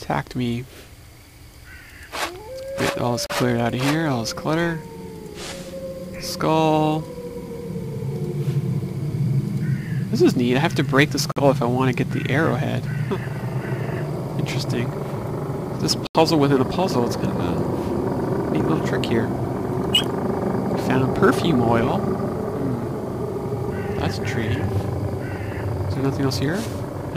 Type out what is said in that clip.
attacked me. Get all this cleared out of here, all this clutter. Skull. This is neat. I have to break the skull if I want to get the arrowhead. Huh. Interesting. This puzzle within a puzzle, it's kind of a neat little trick here. We found perfume oil. Hmm. That's intriguing. Is there nothing else here?